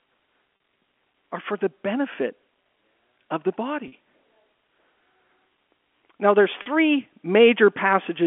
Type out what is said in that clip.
are for the benefit of the body. Now there's three major passages